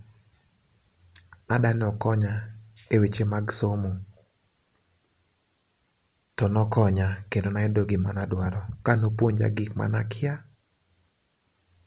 nadwano konya e weche mag somo to nokonya kendo nayudo gima na dwaro kano puonja gik mana kia